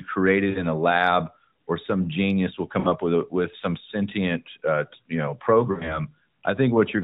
created in a lab or some genius will come up with a, with some sentient uh, you know program. I think what you're